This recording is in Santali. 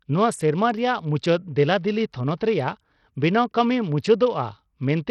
ᱱᱚᱣᱟ ᱥᱮᱨᱢᱟ ᱨᱮᱭᱟᱜ ᱢᱩᱪᱟᱹᱫ ᱫᱮᱞᱟᱫᱤᱞᱤ ᱛᱷᱚᱱᱚᱛ ᱨᱮᱭᱟᱜ ᱵᱮᱱᱟᱣ ᱠᱟᱹᱢᱤ ᱢᱩᱪᱟᱹᱫᱚᱜᱼᱟ ᱢᱮᱱᱛᱮ